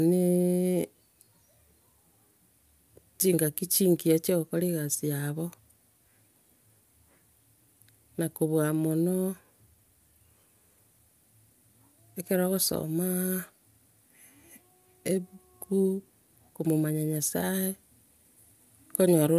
na chingaki chingiya chia ogokora egasi eyabo, na kobua mono, ekero ogosomaa, ebuku, komomanya nyasae, okonyora